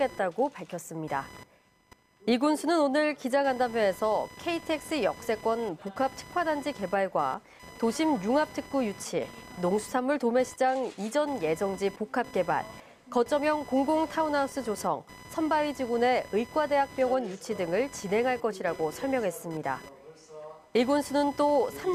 추진하겠다고 밝혔습니다. 이 군수는 오늘 기자간담회에서 KTX 역세권 복합특화단지 개발과 도심 융합특구 유치, 농수산물 도매시장 이전 예정지 복합개발, 거점형 공공타운하우스 조성, 선바위 지구 내 의과대학병원 유치 등을 진행할 것이라고 설명했습니다. 일군수는또